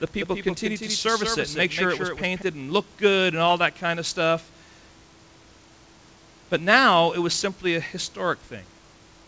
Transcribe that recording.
the people continued to service it and make sure it was painted and looked good and all that kind of stuff. But now it was simply a historic thing.